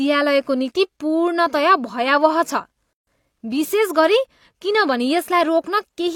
विद्यालयको नीति पूर्णतया भयावह छ विशेष गरी किनभने यसलाई रोक्न केही